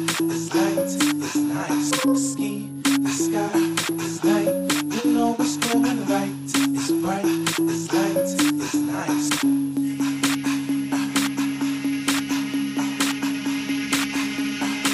it's light, it's nice. Ski, the sky is night. I know it's going